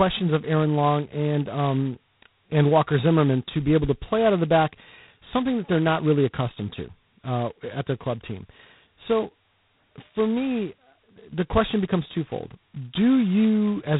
questions of Aaron Long and um, and Walker Zimmerman to be able to play out of the back, something that they're not really accustomed to uh, at their club team. So, for me, the question becomes twofold: Do you, as